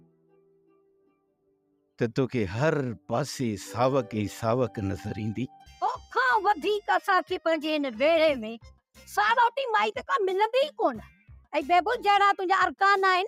त हर पासे सावक ही सावक नज़र इंदी वधीक असांखे पंहिंजे हिन वेड़े में सारोटी माई त का मिलंदी ई कोन ऐं बेबू जहिड़ा तुंहिंजा अरकान आहिनि